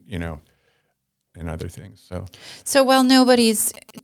you know, and other things. So, so while nobody's ch-